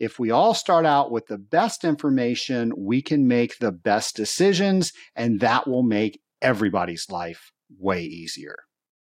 if we all start out with the best information, we can make the best decisions, and that will make everybody's life way easier.